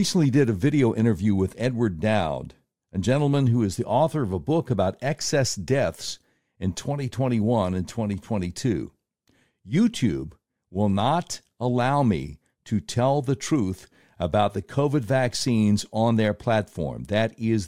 recently did a video interview with Edward Dowd, a gentleman who is the author of a book about excess deaths in 2021 and 2022. YouTube will not allow me to tell the truth about the COVID vaccines on their platform. That is